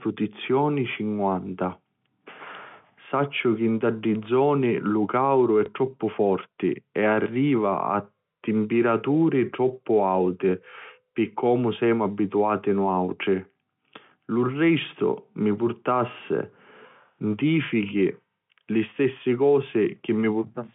prutizioni cinquanta. Sacciu chi nta ddi zoni lu cauru è troppu forti e arriva a timpiraturi troppu auti pi comu semu abituati nuatri. Lu restu, mi purtassi, ntifichi, li stessi cosi chi mi purtassi